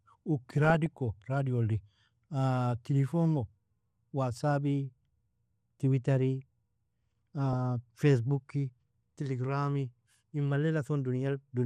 Ukiradi ku radio li. Telefon go, wasabi, twitteri, facebooki, telegrami, In malela ton dunial